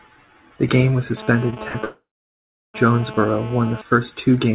The game was suspended temporarily Jonesboro won the first two games